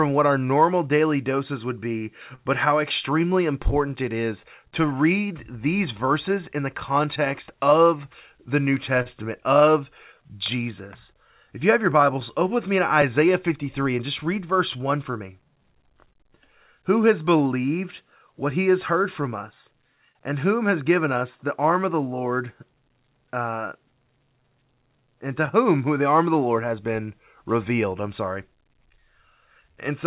from what our normal daily doses would be, but how extremely important it is to read these verses in the context of the New Testament, of Jesus. If you have your Bibles, open with me to Isaiah 53 and just read verse 1 for me. Who has believed what he has heard from us? And whom has given us the arm of the Lord? Uh, and to whom who the arm of the Lord has been revealed? I'm sorry. And